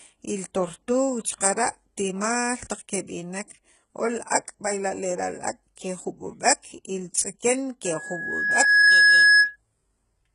y li tortug xaqara' timaal taq keb'inek ol ak' b'ay la' kejub'ub'ek y li tz'iken kejub'ub'ek keb'eek